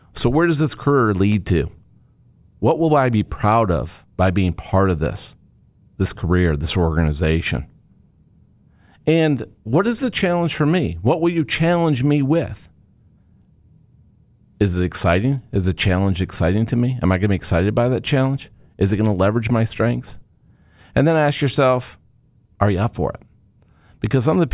So where does this career lead to? What will I be proud of by being part of this, this career, this organization? And what is the challenge for me? What will you challenge me with? Is it exciting? Is the challenge exciting to me? Am I going to be excited by that challenge? Is it going to leverage my strengths? And then ask yourself, are you up for it? Because some of the